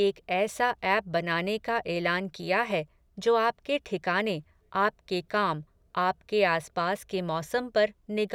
एक ऐसा ऐप बनाने का एलान किया है, जो आपके ठिकाने, आपके काम, आपके आस पास के मौसम पर